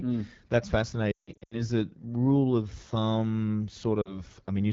Mm. That's fascinating. And is it rule of thumb sort of? I mean, you